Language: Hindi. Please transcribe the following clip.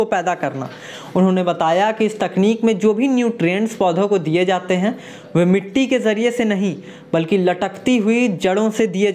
को पैदा करना उन्होंने बताया कि इस तकनीक में जो भी न्यूट्रिएंट्स पौधों को दिए जाते हैं वे मिट्टी के ज़रिए से नहीं बल्कि लटकती हुई जड़ों से दिए